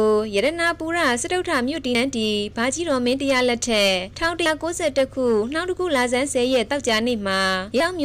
ို ရတနာပူရစစ်တုထမြို့တီန်းတီဘာကြီးတော်မင်းတရားလက်ထက်1192ခုနှောင်းတကူလာဆန်း10ရက်တောက်ကြနေ့မှာရနျောင်းမြ